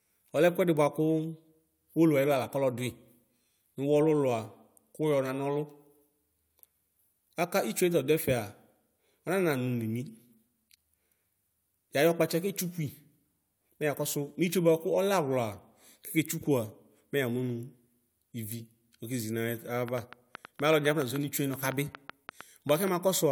ɔlɛ ɛkʋɛdi bʋakʋ ʋwolowʋ ayixla lakɔlɔ dui nʋ wɔlʋlʋa kɔyɔ nana ɔlʋ aka itsʋe tɔdʋ ɛfɛa ɔmanamʋ ɔmimi yayɔ kpatsa ketsʋkui meyakɔ mʋ itsʋe bʋakʋ ɔlɛ awla fetsʋkʋa mɛ yamʋ nʋ wi ɔbezi nayava mɛ alʋɛdini afɔnazɔ nʋ itsʋe ɔkabi nakabi bʋa kɛmakɔsʋa